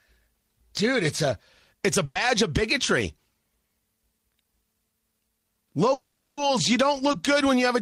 Dude, it's a it's a badge of bigotry. Local schools, you don't look good when you have a